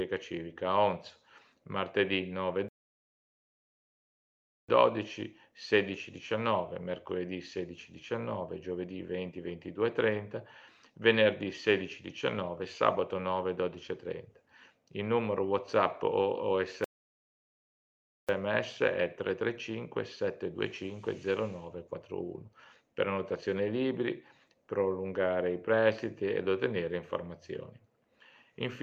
Civica ONZ. Martedì 9-12, 16-19, mercoledì 16-19, giovedì 20-22-30, venerdì 16-19, sabato 9-12-30. Il numero WhatsApp o, o SMS è 335 725 0941. Prenotazione libri prolungare i prestiti ed ottenere informazioni. Infine